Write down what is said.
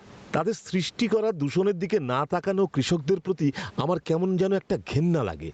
তাদের সৃষ্টি করা দূষণের দিকে না তাকানো কৃষকদের প্রতি আমার কেমন যেন একটা ঘেন্না লাগে।